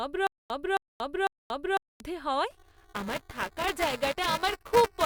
মধ্যে হওয়ায় আমার থাকার জায়গাটা আমার খুব